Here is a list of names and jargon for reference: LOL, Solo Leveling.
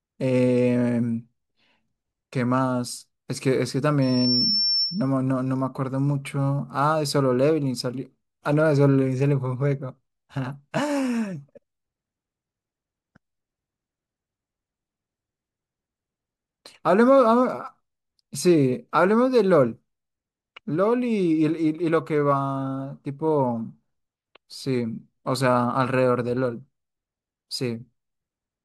Eh, ¿qué más? Es que, es que también no, me- no, no me acuerdo mucho. Ah, de Solo Leveling salió. Ah, no, de Solo Leveling salió fue un juego. Hablemos, ah, sí, hablemos de LOL. LOL y, y- y- y lo que va, tipo, sí, o sea, alrededor de LOL, sí,